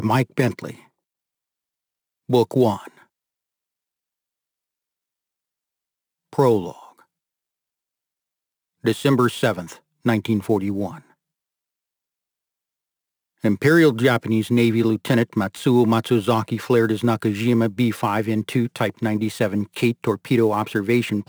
Mike Bentley. Book 1 Prologue December 7th, 1941. Imperial Japanese Navy Lieutenant Matsuo Matsuzaki flared his Nakajima B 5N2 Type 97 Kate torpedo observation